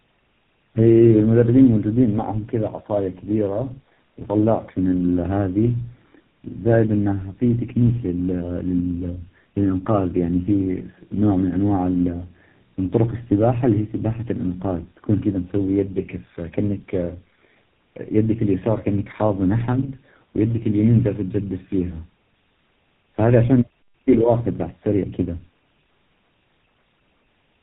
اي المدربين موجودين معهم كذا عصاية كبيرة يطلعك من ال- هذه زائد انه في تكنيك لل... لل... للإنقاذ يعني في س- نوع من أنواع ال... من طرق السباحة اللي هي سباحة الإنقاذ تكون كذا مسوي يدك في كأنك يدك اليسار كأنك حاضن أحد ويدك اليمين جالسة تجدف فيها فهذه عشان تشيل واحد على السريع كذا